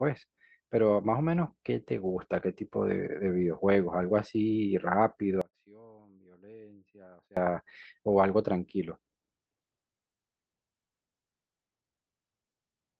pues, pero más o menos, ¿qué te gusta? ¿Qué tipo de, de videojuegos? ¿Algo así rápido, sea, o algo tranquilo?